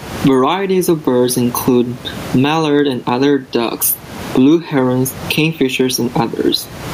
Varieties of birds include mallard and other ducks, blue herons, kingfishers and others.